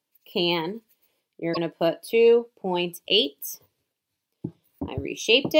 can, you're going to put 2.8. I reshaped